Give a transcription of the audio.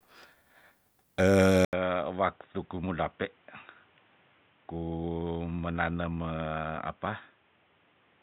waktu kumu dape ku menanem me apah